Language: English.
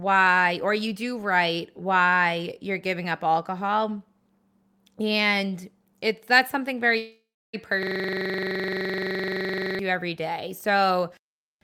why, or you do write why you're giving up alcohol. And it's that's something very personal. you every day. So,